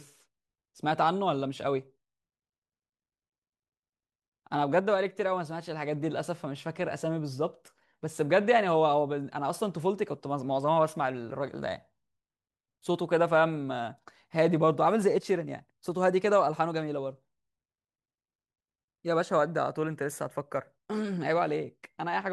بوث سمعت عنه ولا مش قوي انا بجد بقالي كتير قوي ما سمعتش الحاجات دي للاسف فمش فاكر اسامي بالظبط بس بجد يعني هو هو بال- انا اصلا طفولتي كنت معظمها بسمع الراجل ده يعني. صوته كده فاهم آه، هادي برضه عامل زي ed sheeran يعني صوته هادي كده والحانه جميله برضه يا باشا ودي على طول انت لسه هتفكر عيب عليك انا اي حاجه